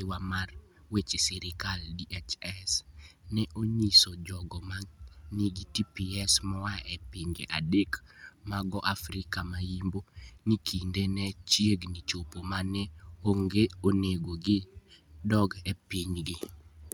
Dhiwa mar Weche Sirkal (DHS) ne onyiso jogo ma nigi TPS moa e pinje adek mag Afrika ma Yimbo, ni kinde ne chiegni chopo ma ne onego gidog e pinygi.